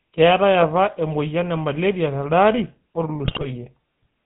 Keetai apa emoyian e malaria teldaari otulusoyie